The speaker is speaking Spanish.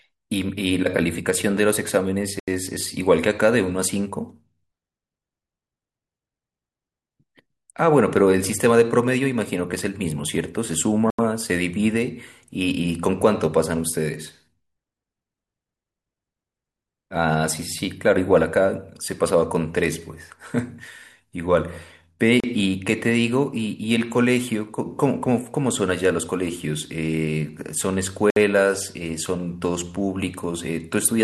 Y, y la calificación de los exámenes es, es igual que acá, de uno a cinco Ah, bueno, pero el sistema de promedio imagino que es el mismo, ¿cierto? Se suma, se divide y, y ¿con cuánto pasan ustedes? Ah, sí, sí, sí, claro, igual acá se pasaba con tres, pues. Igual. Ve, ¿y qué te digo? ¿Y, y el colegio? Co- ¿Cómo, cómo, cómo son allá los colegios? Eh, ¿son escuelas? Eh, ¿son todos públicos? Eh, ¿tú estudiaste